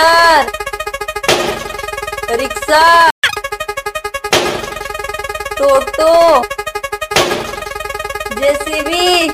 rickshaw toto JCB